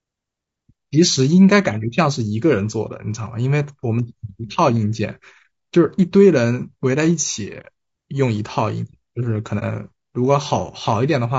其实应该感觉像是一个人做的，你知道吗？因为我们一套硬件，就是一堆人围在一起用一套硬件就是可能如果好好一点的话，